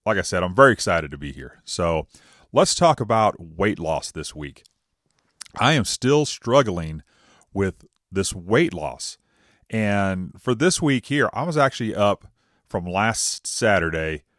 like I said, I'm very excited to be here. So let's talk about weight loss this week. I am still struggling with this weight loss. And for this week here, I was actually up from last Saturday